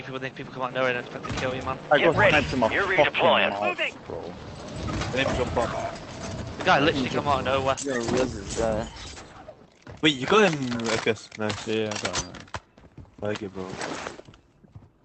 when people come out nowhere and expect to kill you, man. I got sniped to my You're redeploying. Mouth, bro. jump off. The guy literally come out of nowhere. Wait, you got him, I guess. No. Yeah, I got him. Like it, bro.